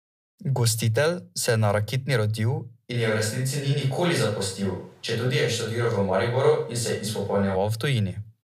Gostitelj se je na Rakitni rodil in je v resnici ni nikoli zapustil, četudi je študiral v Mariboru in se izpopolnjeval v tujini.